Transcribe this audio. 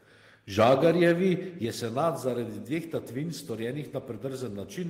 Žagarjevi je senat zaradi dveh tatvin, storjenih na predrzen način,